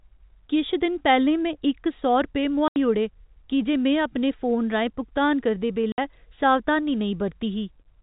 किश दिन पैह्लें में इक सौ रपेऽ मोहाई ओड़े की जे में अपने फोन राहें भुगतान करदे बेल्लै सावधानी नेईं बरती ही।